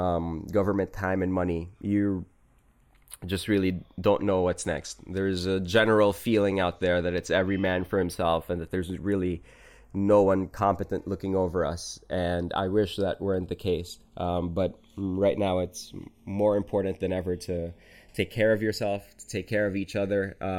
um, government time and money. You just really don't know what's next. There's a general feeling out there that it's every man for himself and that there's really no one competent looking over us. And I wish that weren't the case. Um, but right now, it's more important than ever to take care of yourself, to take care of each other.